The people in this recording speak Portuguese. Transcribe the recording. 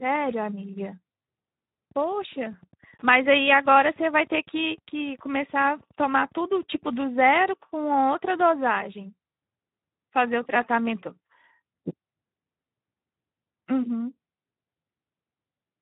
sério, amiga. Poxa, mas aí agora você vai ter que, que começar a tomar tudo tipo do zero com outra dosagem, fazer o tratamento. Uhum.